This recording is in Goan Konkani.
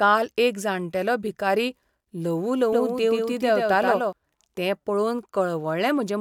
काल एक जाण्टेलो भिकारी ल्हवू ल्हवू देंवती देंवतालो तें पळोवन कळवळ्ळें म्हजें